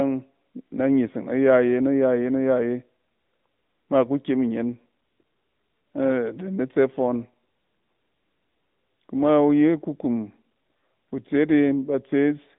ɔng nɛ nyeseng nay a ye, nay a ye, nay a ye maku kyem ninyɛn a da ne tse fɔɔn. Kumai ye kukum, kutseet e, batsees